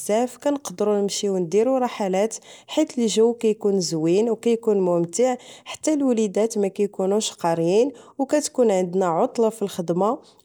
بزاف كنقدرو نمشيو نديرو رحالات حيت الجو كيكون زوين أو كيكون ممتع حتى الوليدات مكيكونوش قارين أو كتكون عندنا عطلة فالخدمة